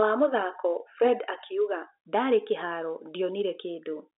wa muthako, fred akiuga; ndarĩ kĩharo ndionire kĩndũ